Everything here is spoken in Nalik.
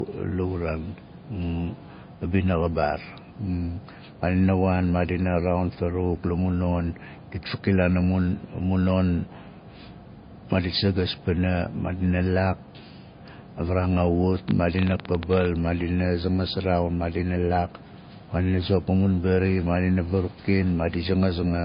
la uraan a bina xabaar maadina waan maadina waan raaun farawuk la mun non dit fakilaan a mun a mun non maadit sagas pan. Maadi laak a varaanga a wut maadina kabal maadina at sangas raaun maadinga laak maadina xop a mun mbari maadina varakin maadi zangas anga